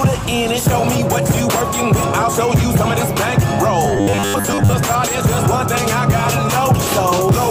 in it. Show me what you working with. I'll show you some of this bank roll. Yeah, you a superstar. There's just one thing I gotta know. So lower